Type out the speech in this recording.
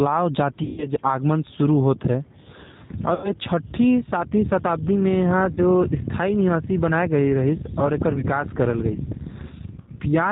सल्लाओ जाती से शुरू होथे।